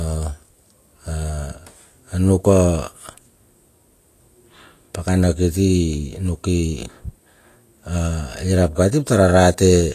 a a anuk a pakana kiti nuk i a irap kati ap tar a rate